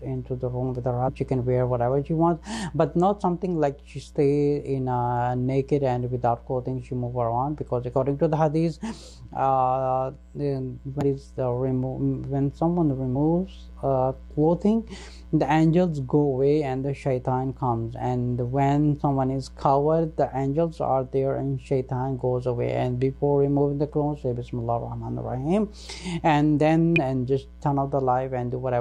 into the room with her husband she can wear whatever she wants but not something like she stay in uh, naked and without clothing she move around because according to the hadith uh, when somebody's the uh, remove when someone removes uh, clothing the angels go away and the shaitan comes and when someone is covered the angels are there and shaitan goes away and before removing the clothes say bismillah rahman rahim and then and just turn off the light and do whatever